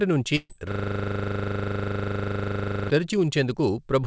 నుంచి తెరిచి ఉంచేందుకు